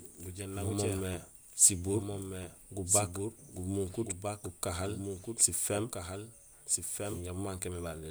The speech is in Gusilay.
gujééna gucé mo moomé: sibuur, gubaak, gumunkuut, gukahaal, siféémb